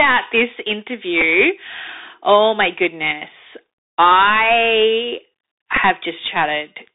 about this interview. Oh my goodness. I have just chatted